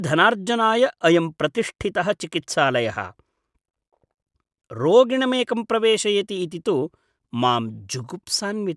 अधिकधनार्जनाय अयं प्रतिष्ठितः चिकित्सालयः रोगिणमेकं प्रवेशयति इति तु मां जुगुप्सान्वितं